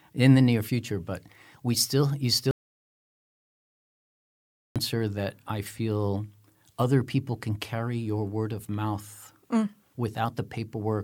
in the near future. But we still you still answer that I feel other people can carry your word of mouth mm. without the paperwork,